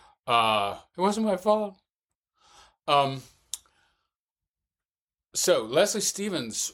Uh, it wasn't my fault. Um, so Leslie Stevens,